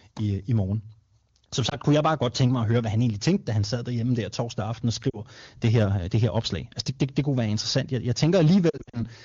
i, i morgen. Som sagt kunne jeg bare godt tænke mig at høre, hvad han egentlig tænkte, da han sad derhjemme der torsdag aften og skriver det her, det her opslag. Altså det, det, det kunne være interessant. Jeg, jeg tænker alligevel, man